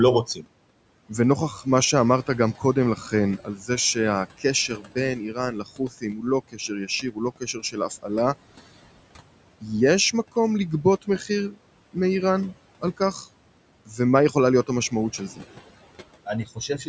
לא רוצים. ונוכח מה שאמרת גם קודם לכן, על זה שהקשר בין איראן לחות'ים הוא לא קשר ישיר, הוא לא קשר של הפעלה, יש מקום לגבות מחיר מאיראן על כך? ומה יכולה להיות המשמעות של זה? אני חושב